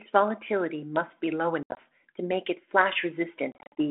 volatility must be low enough to make it flash-resistant at these